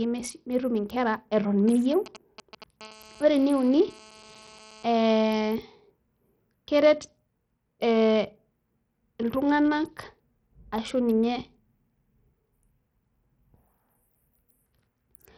metum nkera eton meyieu. ore eneuni, ee keret ee iltunganak ashu ninye